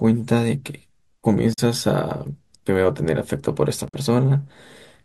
cuenta de que comienzas a primero tener afecto por esta persona,